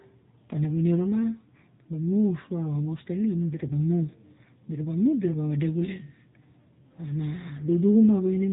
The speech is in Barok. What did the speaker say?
pa na winiro ma mi so xa was twin lamun dura ba mu diraba mu diraba wade xulen and duduxum waine